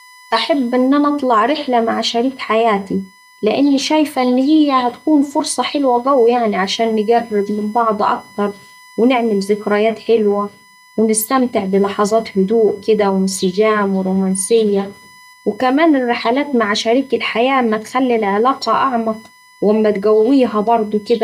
أحب إن أنا أطلع رحلة مع شريك حياتي لإن شايفة إن هيه هتكون فرصة حلوة قوي يعني عشان نقرب من بعض أكتر ونعمل ذكريات حلوة ونستمتع بلحظات هدوء كدا وانسجام ورومانسية، وكمان الرحلات مع شريك الحياة أما تخلي العلاقة أعمق وأما تقويها برضه كدا